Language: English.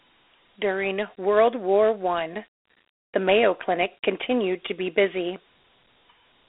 During World War One, the Mayo Clinic continued to be busy.